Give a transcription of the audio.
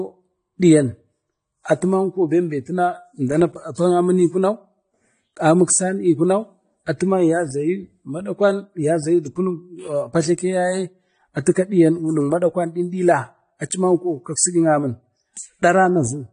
diyan atu manko bembe tina emda na pak amin kunau amik san ekunau atu man azayi madakwan dukunek pajlake yaye atu ka diyan wunik madakwan dindila aci manko kak seyik amin daran azu